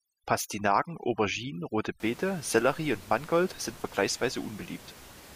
Pastinaken, Auberginen, rote Beete, Sellerie und Mangold sind vergleichsweise unbeliebt.